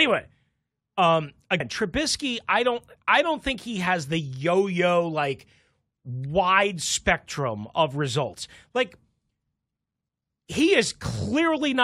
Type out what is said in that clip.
anyway, um, again, Trubisky, I don't, I don't think he has the yo-yo like wide spectrum of results. Like he is clearly